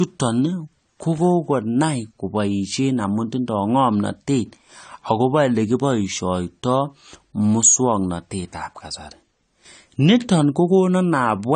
chuton konai kobaishen amun tinye ngamnatet akoba olekibaishoitoi muswaknatet ab kasari niton kokonon abwati